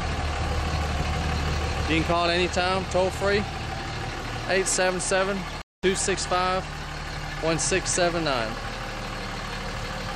You can call anytime, toll free, 877 265 1679.